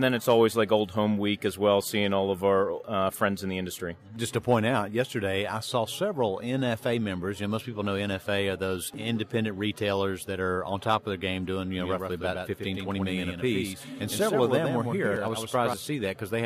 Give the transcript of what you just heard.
then it's always like old home week as well, seeing all of our uh, friends in the industry. Just to point out, yesterday I saw several NFA members. You know, most people know NFA are those independent retailers that are on top of their game doing, you know, roughly about 15, 20 million a piece. And several of them were here. I was surprised to see that because they